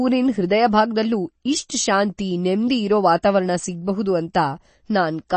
ಊರಿನ್ ಹೃದಯಭಾಗ್ದಲ್ಲೂ ಇಷ್ಟು ಶಾಂತಿ, ನೆಮ್ದಿ ಇರೋ ವಾತಾವರಣ ಸಿಗ್ಬಹುದು ಅಂತ ನಾನ್‌